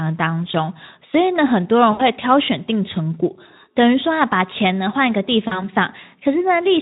行当中，所以呢，很多人会挑选定存股。等于说啊，把钱呢换一个地方放，可是呢，利